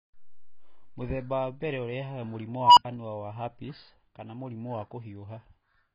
Mũthemba wa mbere ũrehage mũrimũ kanua wa herpes kana mũrimũwa kũhiũha.